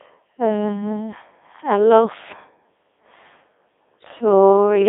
Ellers så er jeg